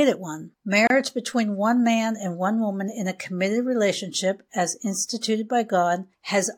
it one. Marriage between one man and one woman in a committed relationship, as instituted by God, has